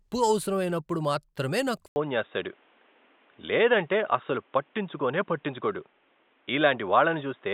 అవసరమైనప్పుడు మాత్రమే నాకు ఫోన్ చేస్తాడు, లేదంటే అసలు పట్టించుకోనే పట్టించుకోడు. ఇలాంటి వాళ్ళను చూస్తే